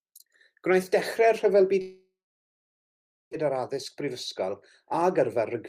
Gwnaeth dechrau'r Rhyfel Byd ar addysg brifysgol a gyrfa